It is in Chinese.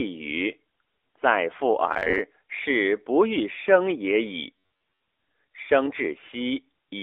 于，再复尔，是不欲生也已。生至息，